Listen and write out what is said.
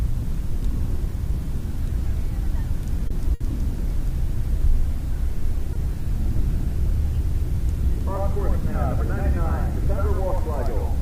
Cross course now, number 99, December Walk Sligo,